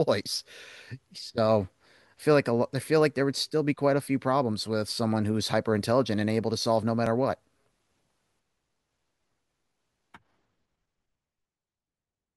employs. So I feel like a lo- I feel like there would still be quite a few problems with someone who's hyper intelligent and able to solve no matter what.